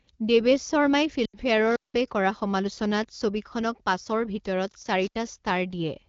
দেৱেশ শৰ্মাই 'ফিল্মফেয়াৰ'ৰ বাবে কৰা সমালোচনাত ছবিখনক পাঁচৰ ভিতৰত চাৰিটা ষ্টাৰ দিয়ে।